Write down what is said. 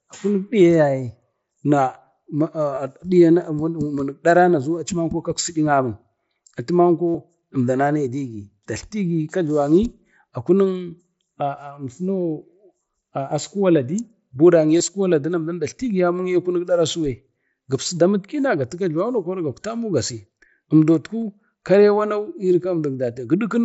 to diyan yaye na diaa wunik ɗaran azu aciman kaksiyiu amin. atimanko əmdau anedigi ni datlegi kajluwa yin kunik aa emsuno asku waladi buguran esku waladin emdan dani datltigi amunuye akunik arasuye gipsu damitki gati kajlawan gakta amin gasi emdot ku karik wano kare wanau irek kak emdak daten